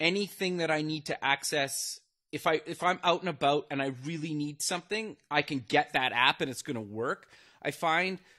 anything that I need to access if I if I'm out and about and I really need something, I can get that app and it's going to work. I find